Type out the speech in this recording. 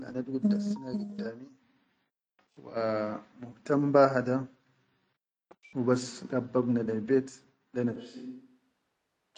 ana dugud dassinna giddami wa mutanbaha da hubas gaid babna leyi bet le nafsi